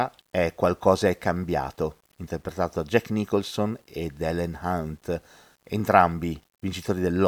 è Qualcosa è cambiato, interpretato da Jack Nicholson ed Ellen Hunt, entrambi vincitori